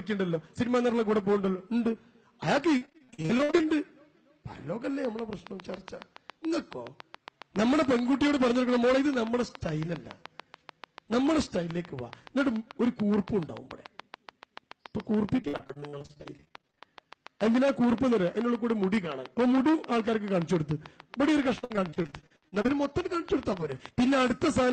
പൊളിക്കണ്ടല്ലോ cinema നിറളെ കൂടെ പോകണ്ടല്ലോ ഉണ്ട് അയാൾക്ക് ഇഹലോകുണ്ട് പരലോകല്ലേ നമ്മളെ പ്രശ്നം ചർച്ച നിങ്ങൾക്കോ നമ്മുടെ പെൺകുട്ടിയോട് പറഞ്ഞിരിക്കണം മോളെ ഇത് നമ്മുടെ സ്റ്റൈലല്ല നമ്മുടെ സ്റ്റൈലിലേക്ക് പോവാ എന്നിട്ട് ഒരു കൂർപ്പ് ഉണ്ടാവും ഇവിടെ ഇപ്പൊ കൂർപ്പിക്കല പെണ്ണുങ്ങളെ സ്റ്റൈല് എന്തിനാ കൂർപ്പ് എന്ന് പറയാം അതിനുള്ള കൂടി മുടി കാണാൻ അപ്പൊ മുടി ആൾക്കാർക്ക് കാണിച്ചു കൊടുത്ത് ഇവിടെ ഒരു കഷ്ണം കാണിച്ചു കൊടുത്ത് നവന് മൊത്തം കാണിച്ചു കൊടുത്താൽ പോരെ പിന്നെ അടുത്ത സാധനം